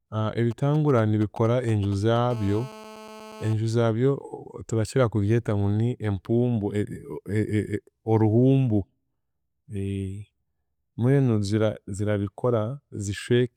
ebitangura nibikora enju zaabyo, enju zaabyo o- o- turakira kubyeta ngu ngu ni empumbwe e- e- o- oruhumbu mbwenu zira zirabikora zishwekeho